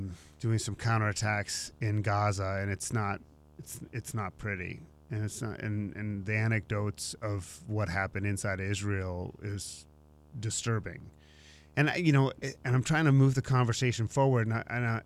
doing some counterattacks in Gaza. And it's not it's it's not pretty, and it's not and and the anecdotes of what happened inside Israel is disturbing. And you know, and I'm trying to move the conversation forward, and I, and I,